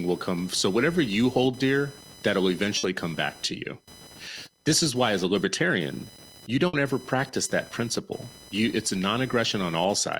will come. So, whatever you hold dear, that'll eventually come back to you. This is why, as a libertarian, you don't ever practice that principle. You, it's a non-aggression on all sides.